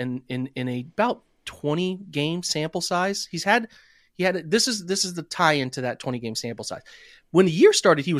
in, in, in a about 20 game sample size. He's had he had this is this is the tie into that 20 game sample size when the year started, he was